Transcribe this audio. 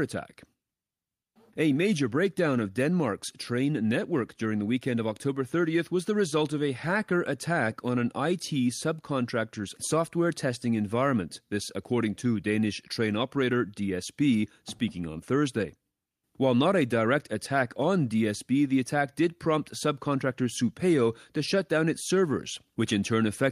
attack. A major breakdown of Denmark's train network during the weekend of October 30th was the result of a hacker attack on an IT subcontractor's software testing environment. This, according to Danish train operator DSB, speaking on Thursday. While not a direct attack on DSB, the attack did prompt subcontractor Supeo to shut down its servers, which in turn affected